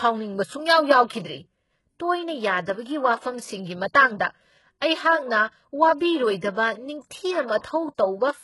ꯁꯥꯎꯅꯤꯡꯕ ꯁꯨꯛꯌꯥꯎ ꯌꯥꯎꯈꯤꯗ꯭ꯔꯤ, ꯇꯣꯏꯅ ꯌꯥꯗꯕꯒꯤ ꯋꯥꯐꯝꯁꯤꯡꯒꯤ ꯃꯇꯥꯡꯗ ꯑꯩꯍꯥꯛꯅ ꯋꯥꯕꯤꯔꯣꯏꯗꯕ ꯅꯤꯡꯊꯤꯅ ꯃꯊꯧ ꯇꯧꯕ